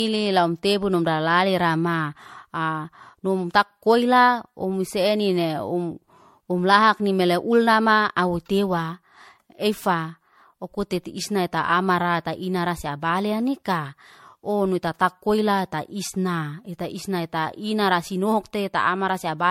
hili um tebunum um lalara ma, num tak koila umusu enine. Um umlahakni mele ulnama au tewa, efa akute te isnai ta amara ta inara seabali nikaa, ow nu tatak koila taisna, ita isna ita inara sinohokte ta amara siabalia